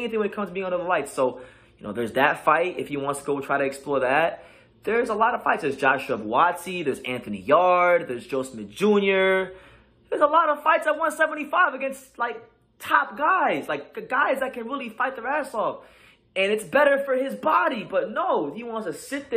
anything when it comes to being under the lights. So, you know, there's that fight if he wants to go try to explore that. There's a lot of fights. There's Joshua Buatsi, there's Anthony Yarde, there's Joe Smith Jr. There's a lot of fights at 175 against like top guys, like guys that can really fight their ass off and it's better for his body. But no, he wants to sit